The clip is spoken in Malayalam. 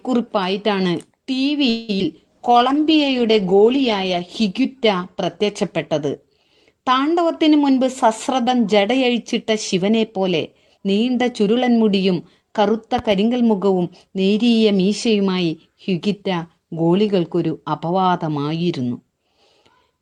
അടിക്കുറിപ്പായിട്ടാണ് ടി വിയിൽ കൊളംബിയയുടെ ഗോളിയായ ഹിഗുറ്റ പ്രത്യക്ഷപ്പെട്ടത് താണ്ഡവത്തിന് മുൻപ് സസ്രഥൻ ജടയഴിച്ചിട്ട ശിവനെ പോലെ നീണ്ട ചുരുളൻ മുടിയും കറുത്ത കരിങ്കൽ മുഖവും നേരിയ മീശയുമായി ഹ്യുഗിറ്റ ഗോളികൾക്കൊരു അപവാദമായിരുന്നു